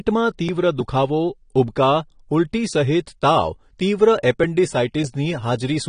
પેટમાં તીવ્ર દુખાવો, ઉબકા, ઉલટી સહીત તાવ તીવ્ર એપેન્ડિસાઈટિસની હાજરી